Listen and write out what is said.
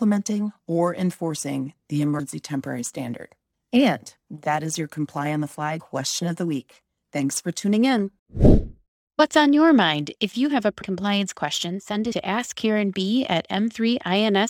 implementing or enforcing the emergency temporary standard. And that is your comply on the fly question of the week. Thanks for tuning in. What's on your mind? If you have a compliance question, send it to askkarenb at m3ins.com.